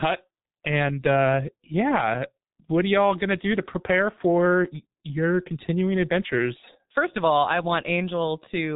hut. And uh, yeah, what are y'all gonna do to prepare for your continuing adventures? First of all, I want Angel to